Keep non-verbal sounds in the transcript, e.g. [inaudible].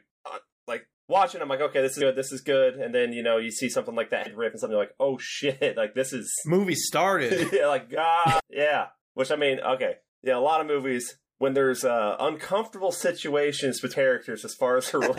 uh, like watching, I'm like, okay, this good, this is good. And then, you know, you see something like that head rip and something like, oh shit, [laughs] like this is. [laughs] Movie started. [laughs] yeah, like, ah. yeah. Which, I mean, okay. Yeah, a lot of movies when there's uh, uncomfortable situations between characters as far as her [laughs] oh